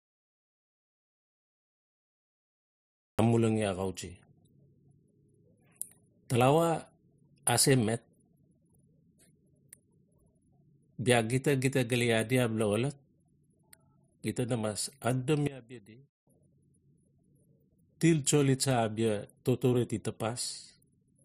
amulang axautsi. Talawa ase met, bia gita-gita ga le adi abala xolot gita na mas adodomi abia di til tsoli tsa abla totore ti tapas,